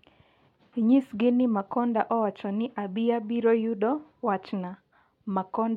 inyisgi ni Makonda owachona ni abi abiro yudo wach'na ," Makonda